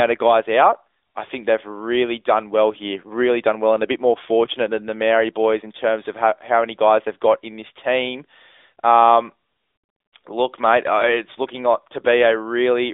of guys out. I think they've really done well here, really done well, and a bit more fortunate than the Maori boys in terms of how, how many guys they've got in this team. Um, Look, mate, uh, it's looking to be a really,